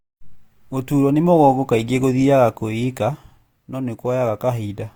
Gũturo ni mũgongo, kaingĩ gũthiaga gwĩ wika no nĩ kuoyaga kahinda.